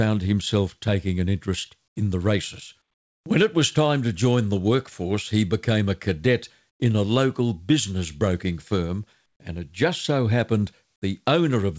found himself taking an interest in the races. When it was time to join the workforce, he became a cadet in a local business broking firm, and it just so happened the owner of